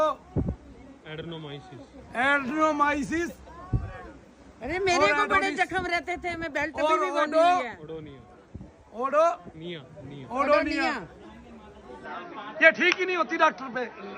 एडनोमाइसिस एड्रोमाइसिस अरे मेरे को बड़े जख्म रहते थे मैं बेल्ट भी ओडो ओडो ओडो, ओडो, ओडो, ओडो, ओडो, ओडो, ओडो, ओडो ये ठीक ही नहीं होती डॉक्टर पे